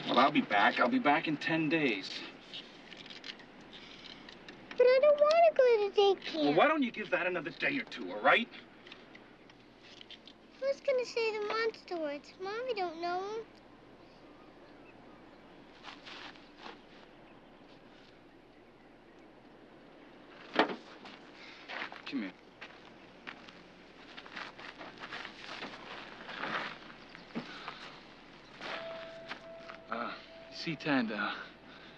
Well, I'll be back. I'll be back in 10 days. But I don't want to go to daycare. Well, why don't you give that another day or two, all right? Who's gonna say the monster words? Mommy don't know them. Come here. Uh, C-10, uh,